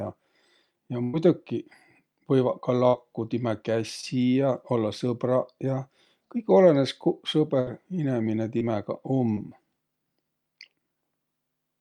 ja ja muidokiq võivaq ka lakkuq timä kässi ja ollaq sõbraq jah. Kõik olõnõs, kuq sõbõr inemine timägaq um.